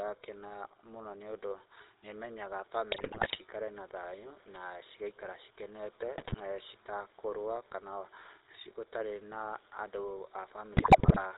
ndakena mũno nĩ ũndũ nĩ menyaga bamĩrĩ nocikare na thayũ na cigaikara cikenete citekũrũa kana gũtarĩ na andũ a bamĩrĩ ĩyo